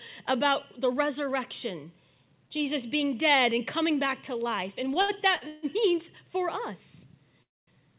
about the resurrection, Jesus being dead and coming back to life, and what that means for us